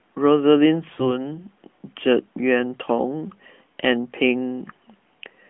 Rosaline Soon Jek Yeun Thong and Peng